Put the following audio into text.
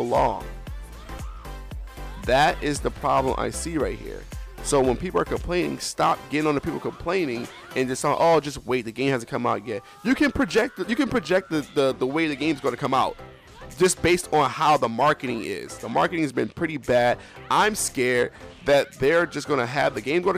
long? That is the problem I see right here. So when people are complaining, stop getting on the people complaining and just on oh just wait, the game hasn't come out yet. You can project you can project the, the, the way the game's gonna come out just based on how the marketing is. The marketing has been pretty bad. I'm scared that they're just going to have the game going